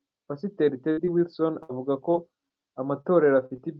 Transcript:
Pasiteri Tedy Wilson avuga ko amatorero afite